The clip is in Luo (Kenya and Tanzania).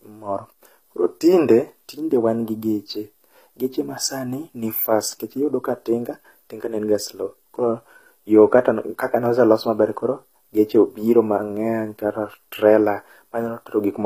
To tinde, tinde wan gi geche, geche masani ni fast nikech iyudo ka tinga, tinga ne en ga slow. Yo kaka noselos maber koro geche obiro mang'eng' kaka trela ma nyalo tero gik